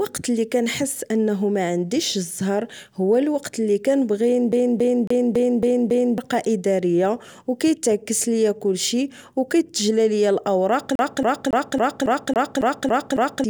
الوقت لي كنحس أنه معنديش الزهر هو الوقت لي كنبغي ندير ورقة إدارية أو كيتعكس ليا كلشي أو كيتجلى ليا الأوراق الأساسية